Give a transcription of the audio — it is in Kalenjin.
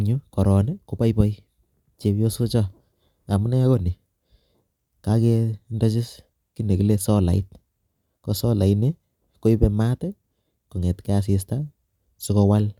eng yuu koroen kobaibai chebyosok choo amunee konii kagebdachi kii negilee solait ko solaini koibaa mat eng asista si kowal